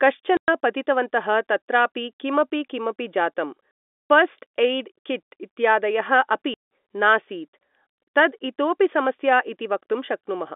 कश्चन पतितवन्तः तत्रापि किमपि किमपि जातं ऴस्ट् एय्ड् किट् इत्यादयः अपि नासीत् तद् इतोपि समस्या इति वक्तुं शक्नुमः